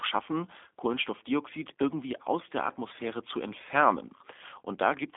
schaffen, Kohlenstoffdioxid irgendwie aus der Atmosphäre zu entfernen. Und da gibt's